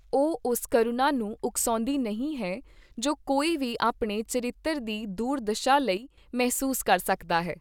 ਉਹ, ਉਸ ਕਰੂਣਾ ਨੂੰ ਉਕਸਾਉਂਦੀ ਨਹੀਂ ਹੈ ਜੋ ਕੋਈ ਵੀ ਆਪਣੇ ਚਰਿੱਤਰ ਦੀ ਦੁਰਦਸ਼ਾ ਲਈ ਮਹਿਸੂਸ ਕਰ ਸਕਦਾ ਹੈ।